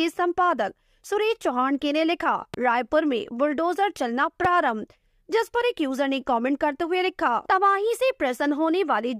के संपादक सुरेश चौहान के ने लिखा रायपुर में बुलडोजर चलना प्रारंभ जिस पर एक यूजर ने कमेंट करते हुए लिखा तबाही से प्रसन्न होने वाले